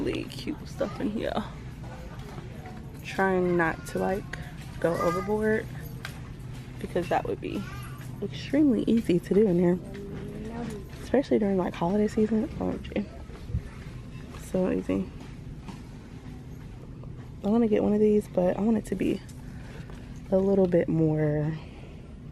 really cute stuff in here. I'm trying not to like go overboard because that would be extremely easy to do in here. Especially during like holiday season. Oh, gee. So easy. I want to get one of these, but I want it to be a little bit more